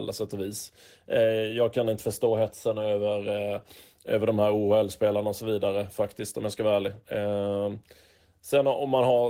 sätt och vis. Eh, jag kan inte förstå hetsen över, eh, över de här OHL-spelarna och så vidare faktiskt, om jag ska vara ärlig. Eh, sen om man har